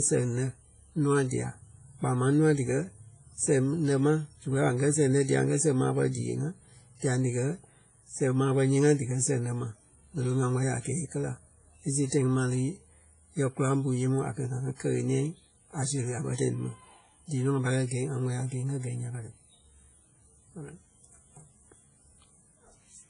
sɛŋ lɛ́ nûa dia. Kpaa máŋ nûa díkɛ sɛŋ lɛ́ mai zu kulai ɓa ŋ́gɛ sɛŋ dia ŋ́gɛ maa kɔri díyee-ŋa diaŋ díkɛ sɛŋ maa kɔri yée-ŋa díkɛ sɛŋ lɛ́ ma. Berei ɓé ŋa wɛli a gɛɛ e kɛ́ la. E siɣe tãi ŋí ma e lí yɛ kóraŋ puu yêei mu a kɛ̀ ŋa ŋá kɛ-ɣeniɛi a séri a bɛ tãi ti ma. Dii nɔ ŋa pâi kɛ gɛ́i ŋa wɛli a gɛɛ ŋa ŋ́gɛ nya ka ti.